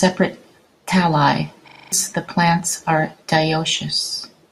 separate thalli; hence, the plants are dioicous.